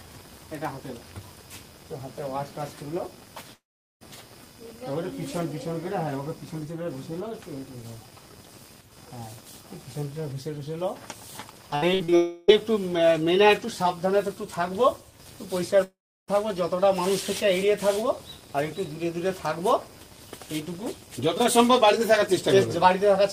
এটা হাতে তো হাতে ওয়াশ টাশ করলো ওটা পিছন পিছন করে হ্যাঁ ওকে পিছন পিছনে ঘুষেলো একটু হ্যাঁ পিছন পিছন ঘুষে ঘুষেলো আর এই একটু মেনে একটু সাবধানে একটু থাকবো একটু পরিষ্কার থাকবো যতটা মানুষ থেকে এড়িয়ে থাকবো আর একটু দূরে দূরে থাকবো এইটুকু যতটা সম্ভব বাড়িতে থাকার চেষ্টা করো বাড়িতে থাকার